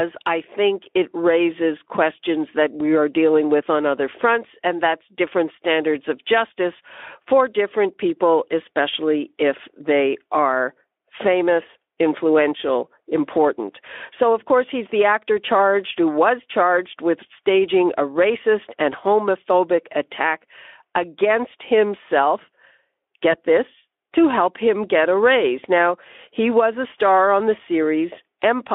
I think it raises questions that we are dealing with on other fronts, and that's different standards of justice for different people, especially if they are famous influential, important. So, of course, he's the actor charged who was charged with staging a racist and homophobic attack against himself. Get this to help him get a raise. Now, he was a star on the series Empire